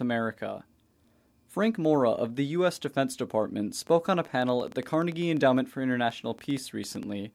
America. Frank Mora of the U.S. Defense Department spoke on a panel at the Carnegie Endowment for International Peace recently